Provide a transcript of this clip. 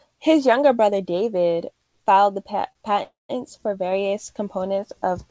His younger brother David, filed the patents for various components of